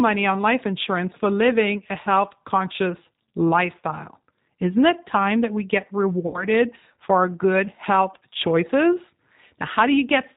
money on life insurance for living a health conscious lifestyle. Isn't it time that we get rewarded for our good health choices? Now, how do you get